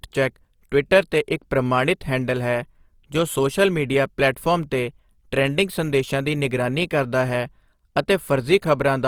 check Twitter ਤੇ ਇੱਕ ਪ੍ਰਮਾਣਿਤ ਹੈਂਡਲ ਹੈ, ਜੋ ਸੋਸ਼ਲ ਮੀਡੀਆ ਪਲੈਟਫਾਰਮਸ ਤੇ ਟ੍ਰੈਂਡਿੰਗ ਸੰਦੇਸ਼ਾਂ ਦੀ ਨਿਗਰਾਨੀ ਕਰਦਾ ਹੈ ਅਤੇ ਫਰਜ਼ੀ ਖ਼ਬਰਾਂ ਦਾ